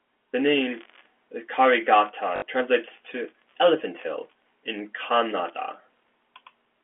The name Karighatta translates to "Elephant Hill" in Kannada.